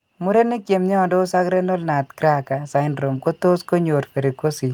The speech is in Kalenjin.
Murenik che mnyandos ak renal nutcracker syndrome kotos konyor varicocele.